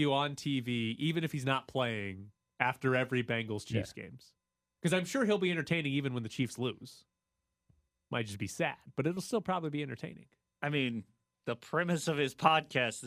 on TV, even if he's not playing after every Bengals Chiefs yeah. games, because I'm sure he'll be entertaining even when the Chiefs lose. Might just be sad, but it'll still probably be entertaining. I mean, the premise of his podcast